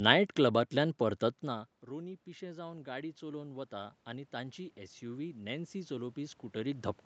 Night क्लबांतल्यान परततना Ronnie पिशें जावन गाडी चलोवन वता आनी तांची एसयूव्ही नॅन्सी चलोवपी स्कुटरिक धपको दिता.